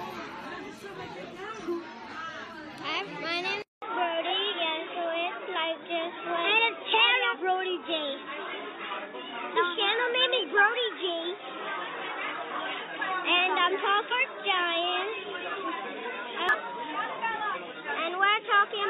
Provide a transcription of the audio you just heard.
Hi, My name is Brody Gaskowitz, like just what. And his channel Brody J. His channel name is Brody J. And I'm talking Giants. I And we're talking